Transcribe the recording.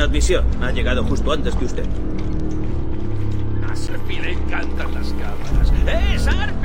admisión. Ha llegado justo antes que usted. A Sarpi le encantan las cámaras. Sarfi,